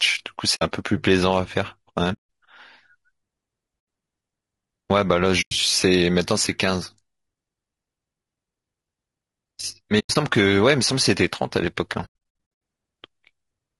Du coup, c'est un peu plus plaisant à faire. quand même. Ouais, bah là, je sais, maintenant, c'est quinze Mais il me semble que, ouais, il me semble que c'était trente à l'époque. hein.